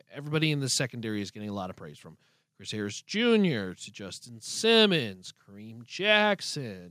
everybody in the secondary is getting a lot of praise from Chris Harris Jr. to Justin Simmons, Kareem Jackson.